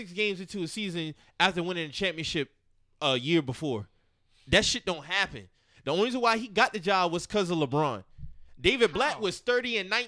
six games into a season after winning a championship a year before. That shit don't happen. The only reason why he got the job was because of LeBron. David Blatt was 30 and